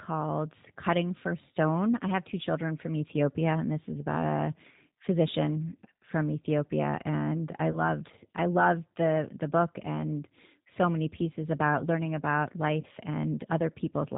called Cutting for Stone. I have two children from Ethiopia, and this is about a physician from Ethiopia and I loved I loved the the book and so many pieces about learning about life and other people's